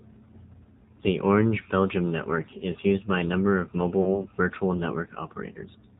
The Orange Belgium network is used by a number of mobile virtual network operators.